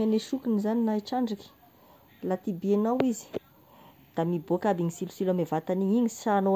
sokony zagny, na i trandraky, la tibihinao izy da mibôaka aby igny silosilo ammin'ny vatagny igny, igny sy sahagnao